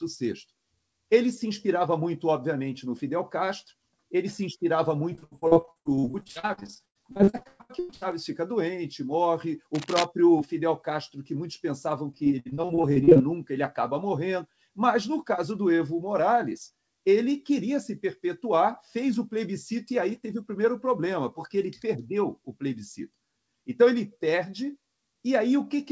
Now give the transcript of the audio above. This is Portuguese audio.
sexto. Ele se inspirava muito, obviamente, no Fidel Castro, ele se inspirava muito no próprio Hugo Chávez, mas acaba que o Chávez fica doente, morre, o próprio Fidel Castro, que muitos pensavam que ele não morreria nunca, ele acaba morrendo. Mas no caso do Evo Morales, ele queria se perpetuar, fez o plebiscito e aí teve o primeiro problema, porque ele perdeu o plebiscito. Então ele perde, e aí o que, que